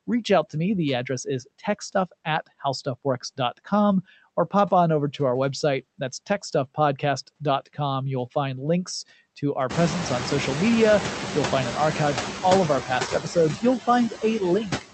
reach out to me. The address is techstuff at howstuffworks.com or pop on over to our website. That's techstuffpodcast.com. You'll find links to our presence on social media. You'll find an archive of all of our past episodes. You'll find a link